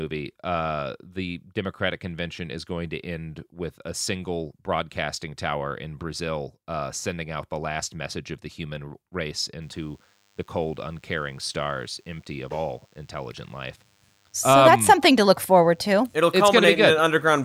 movie uh, the democratic convention is going to end with a single broadcasting tower in brazil uh, sending out the last message of the human race into the cold uncaring stars empty of all intelligent life so um, that's something to look forward to it'll culminate in an underground